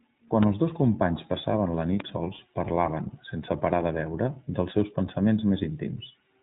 Quan els dos companys passaven la nit sols, parlaven, sense parar de beure, dels seus pensaments més íntims.